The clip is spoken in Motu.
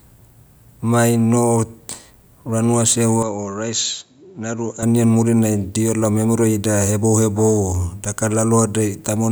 Mai no, ranu asiahua o rais, nadu anian murinai diho lao memero ida hebouhebou o, daka lalohadai tamona